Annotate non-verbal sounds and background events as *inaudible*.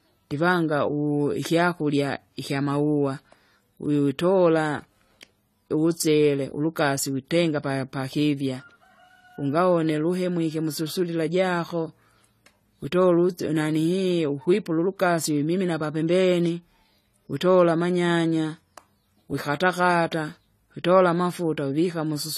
*noise* ndivanga u- ikyakurya ikyamauwa. *noise* wiwitola, *noise* uvusele ulukasi witenga paya- pakivya, *noise* ungaone luhemwike mususlila jako, *noise* utola utse unanihii *noise* ukwipula ulukasi mimina papembeni, *noise* utola amanyanya, *noise* wikatakata *noise* witola amafuta uvika